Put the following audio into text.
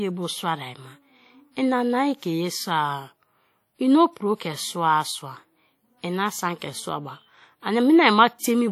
bo suar ma, iania ke ye soar, ien opro ke sua sua sua, en asan ke sua ba minai ma teime